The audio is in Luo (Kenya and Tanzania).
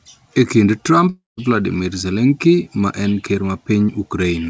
E kind Trump Volodymyr Zelenskiy ma en ker mar piny Ukraine